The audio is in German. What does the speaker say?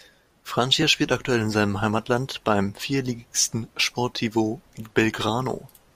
Francia spielt aktuell in seinem Heimatland beim Viertligisten Sportivo Belgrano.